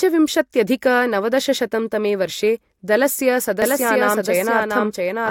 पञ्चविंशत्यधिक नवदशशतं तमे वर्षे दलस्य सदस्यानां चयनार्थं